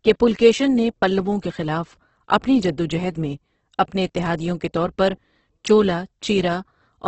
کہ پُلکیشن نے پلّووں کے خلاف اپنی جدوجہد میں اپنے اتحادیوں کے طور پر چولا، چیرا